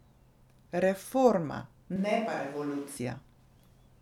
Reforma, ne pa revolucija.